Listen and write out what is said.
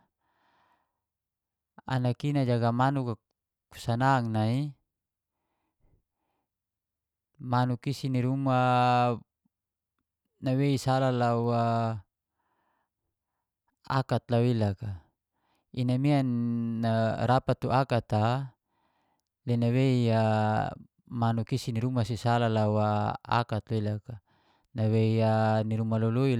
Anak i najaga manuk ku sanang nai i, manuk i si ni ruma nawei salah lau a akat lawei loka, i namian na rapat tu akat a, le nawei manuk isi ni ruma si salah lau a akat lau loka. Nawei a ni ruma luluil